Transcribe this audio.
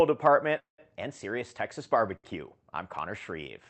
Department and Serious Texas Barbecue. I'm Connor Shreve.